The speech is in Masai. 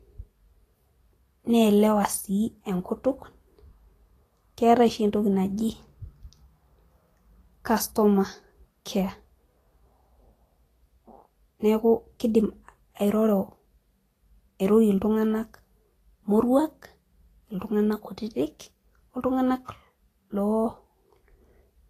neelewa sii enkutuk. keetae oshi entoki naji, customer care neeku kidim airorie iltunganak, moruak. iltunganak kutitik, oltunganak loo